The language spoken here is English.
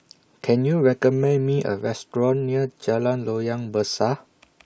Can YOU recommend Me A Restaurant near Jalan Loyang Besar